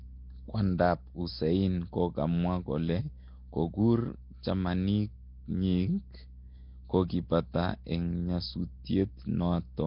kwandap Hussain kokamwa kole kokur jamanik nyik kokipata en nyesutiet nato